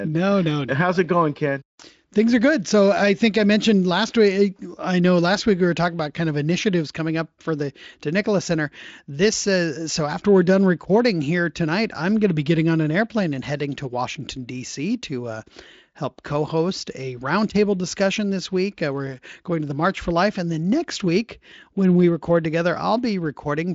No, no, no. How's it going, Ken? things are good. So I think I mentioned last week. I know last week we were talking about kind of initiatives coming up for the de Nicola Center. This uh, so after we're done recording here tonight, I'm going to be getting on an airplane and heading to Washington D.C. to. Uh, help co host a roundtable discussion this week. Uh, we're going to the March for Life. And then next week, when we record together, I'll be recording